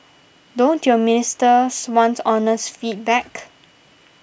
don't your ministers want honest feedback